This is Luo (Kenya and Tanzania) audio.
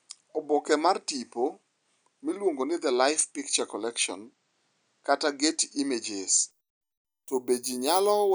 Oboke mar tipo, miluongo ni The LIFE Picture Collection kata Getty Images To be ji nyalo